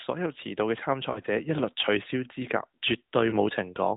所有遲到嘅參賽者，一律取消資格，絕對冇情講